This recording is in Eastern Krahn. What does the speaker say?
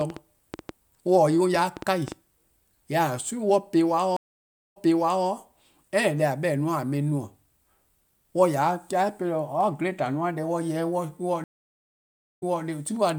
dih. :mor on ta 'de yi an ya 'de 'kaa+. :yee' :a-a'a: :gwie+ :mor on po-eh 'kpa any deh :a 'beh-dih-a no-a :a mu-eh no. :mor on ya 'de chaa'penor or 'gleta: 'i-a on no-a deh, :gwie'-a deh+ :daa